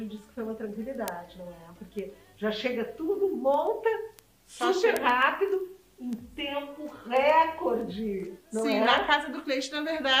disse que foi uma tranquilidade, não é? Porque já chega tudo, monta, Só super rápido, em tempo recorde. Sim, é? na casa do cliente, na verdade,